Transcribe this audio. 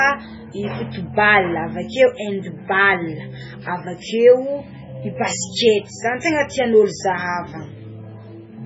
ny fotobala avakeo hendy bale avakeo ny baskety zagny tegna tiagny olo zahavana.